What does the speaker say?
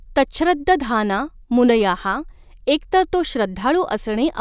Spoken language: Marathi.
तच्छ्रद्दधाना मुनयः एक तर तो श्रद्धाळू असणे